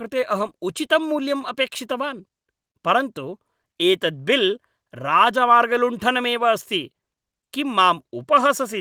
कृते अहम् उचितं मूल्यम् अपेक्षितवान्, परन्तु एतत् बिल् राजमार्गलुण्ठनमेव अस्ति! किम् माम् उपहससि